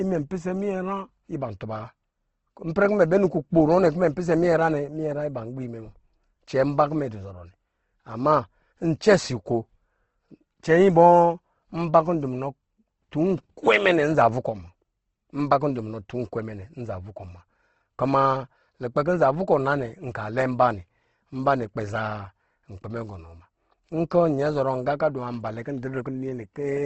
imɛ pisɛ minyɛnyra iban tuba wa nkɔ imɛ bɛ nɔ kukpo kɔ imɛ pisɛ munyɛ nyra iban gbinyin mɛ muna cɛ mba kɔ imɛ dɔ zɔrɔ nɛ ama ncɛ si ko cenyi bɔ mba kɔ mɛ du munɔ tunu nkwɛ imɛ nɛ nza yukɔn muna, mba kɔ ndu munɔ tunkwɛ mɛ nɛ nza vukɔn muna kuma lukpɛ kɔ nza vukɔn na nɛ nka lɛ mba nɛ mba nɛ akpɛ zaa nkpi mɛ gɔnɔ muna. Nkɔ nyɛ a zɔrɔ gan kɔ a dɔ nwa mba dɛ kɔ n didre kɔ nni nyɛnɛ kekri